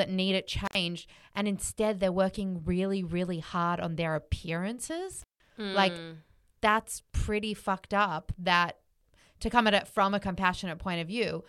that need it changed. And instead, they're working really, really hard on their appearances. Mm. Like, that's pretty fucked up that to come at it from a compassionate point of view,